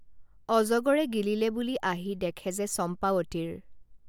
অজগৰে গিলিলে বুলি আহি দেখে যে চম্পাৱতীৰ